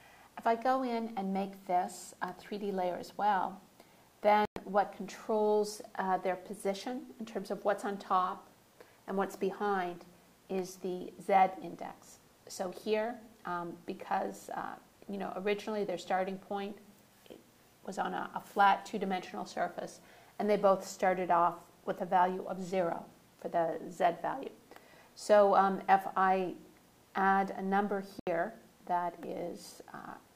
If I go in and make this a 3D layer as well, then what controls uh, their position in terms of what's on top and what's behind is the Z index. So here, um, because uh, you know originally their starting point was on a, a flat two-dimensional surface, and they both started off with a value of zero for the Z value. So um, if I add a number here that is uh,